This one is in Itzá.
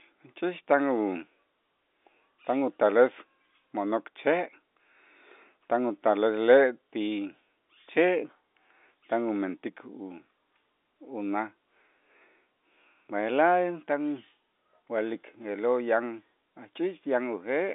chix tan u- tan utales mo'nok che' tan utales le' ti che' tan umentik u- unaj, b'aje'laj tan wa'lik je'lo' yan achix yan uje'